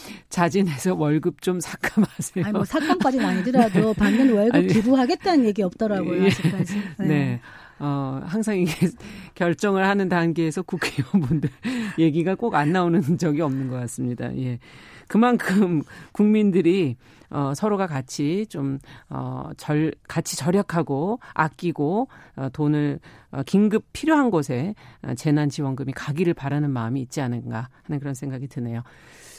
자진해서 월급 좀 삭감하세요. 아니 뭐 삭감까지는 아니더라도 네. 받는 월급 아니, 기부하겠다는 얘기 없더라고요 예. 아직까지. 네. 네. 어, 항상 이게 결정을 하는 단계에서 국회의원분들 얘기가 꼭 안 나오는 적이 없는 것 같습니다. 예. 그만큼 국민들이 어, 서로가 같이 좀, 어, 절, 같이 절약하고 아끼고 어, 돈을 어, 긴급 필요한 곳에 어, 재난지원금이 가기를 바라는 마음이 있지 않은가 하는 그런 생각이 드네요.